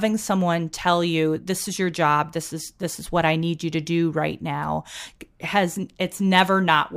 someone tell you, this is your job, this is, this is what I need you to do right now, has it's never not